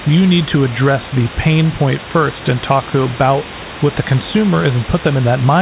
you need to address the pain point first and talk about what the consumer is and put them in that